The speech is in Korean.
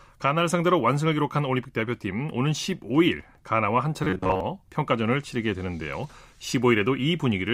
가나를 상대로 완승을 기록한 올림픽 대표팀 오는 15일 가나와 한 차례 더 평가전을 치르게 되는데요. 15일에도 이 분위기를